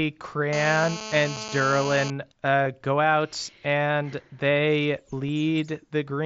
Cran and Durlin uh, go out and they lead the green